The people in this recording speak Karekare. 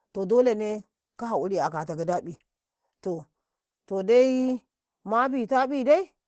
to dolene ka ha'uri a kata gidaƃi to tode maƃitaƃi dai